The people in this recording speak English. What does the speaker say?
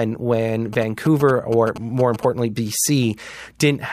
when Vancouver, or more importantly, BC, didn't